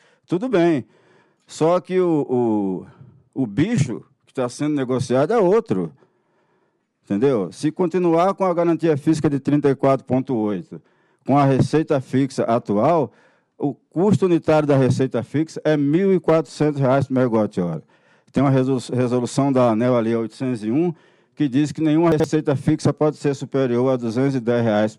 Tudo bem, só que o, o, o bicho que está sendo negociado é outro. Entendeu? Se continuar com a garantia física de 34,8, com a receita fixa atual, o custo unitário da receita fixa é R$ 1.400 por megawatt-hora. Tem uma resolução da ANEL ali, 801, que diz que nenhuma receita fixa pode ser superior a R$ 210 reais